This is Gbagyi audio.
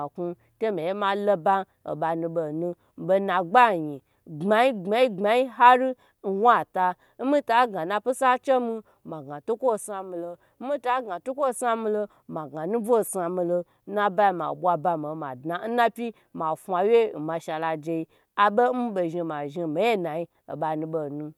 knu to miye malo o ba o benu bo nu n bo na gbanyi gbma nyi gbma nyi gbma nyi har n gwu ta mita gna napyisi chie mim ma gna tukwo snum lo n mita gna tukwo snu mi lom ma gna nubvo snu milo n na byi malo ma bwa aba n napyi ma fnawye n ma sha ra dyi a bo n mi bo zhni ma zhni n nai banu bo nu